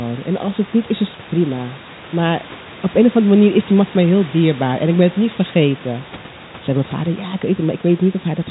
En als het niet is, is het prima. Maar op een of andere manier is die man voor mij heel dierbaar. En ik ben het niet vergeten. Zei mijn vader, ja, ik weet het, maar ik weet niet of hij dat